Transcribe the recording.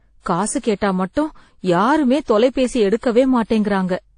காசு கேட்டா மட்டும் யாருமே தொலைபேசி எடுக்கவே மாட்டேங்கிறாங்க.